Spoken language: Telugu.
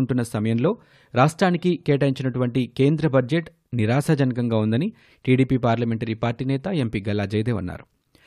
సమయంలో రాష్ట్రానికి కేటాయించినటువంటి కేంద్ర బడ్జెట్ నిరాశాజనకంగా ఉందని టీడీపీ పార్లమెంటరీ పార్టీ నేత ఎంపీ గల్లా జయదేవ్ అన్నారు